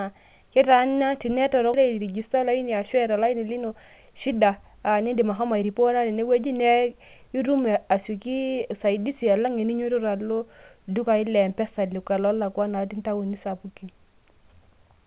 ketaana teneterewaka ingira ai register olaini arashu eeta olaini lino shida aa nindim ashomo airipota tenewueji piitum asioki usaidizi alang teninyototo alo ldukai le mpesa ]cs] lolo olakwa otii ntauni sapukin.